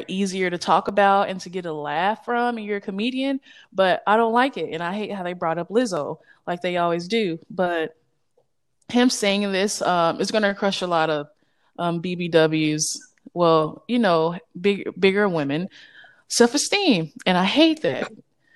easier to talk about and to get a laugh from, and you're a comedian, but I don't like it. And I hate how they brought up Lizzo like they always do. But him saying this um, is going to crush a lot of um, BBWs. Well, you know, big, bigger women self esteem, and I hate that.